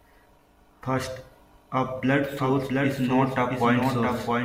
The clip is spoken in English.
First, a blood source is not a point source.